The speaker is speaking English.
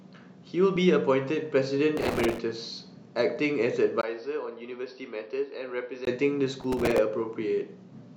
he will be appointed president Emeritus acting as adviser on university matters and representing the school where appropriate